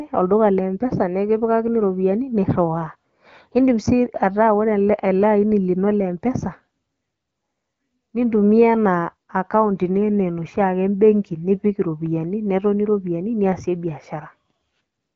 olduka le M-pesa nikipikakini iropiyiani nirriwaa, iindim sii ataa ore ele aini lino le M-pesa nintumia enaa account ino enaa enoshi ake ebenki nipik iropiyiani netoni iropiyiani niasie biashara.